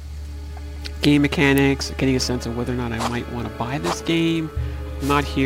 game mechanics, getting a sense of whether or not I might want to buy this game. I'm not here